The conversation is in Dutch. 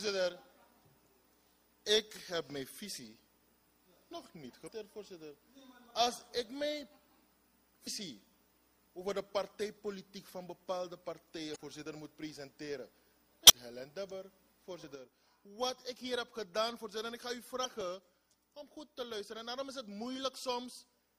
voorzitter, ik heb mijn visie nog niet gepresenteerd, voorzitter. Als ik mijn visie over de partijpolitiek van bepaalde partijen, voorzitter, moet presenteren, is het Helen Debber, voorzitter wat ik hier heb gedaan voor En ik ga u vragen om goed te luisteren. En daarom is het moeilijk soms